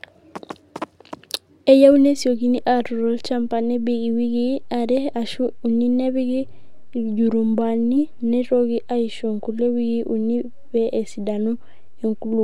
eyieu nesiokini aatur olchamba nebik iwikii are aashu uni nepiki iljorubani neitoki aishu nkulie wikii uni pee esidanu enkulukuoni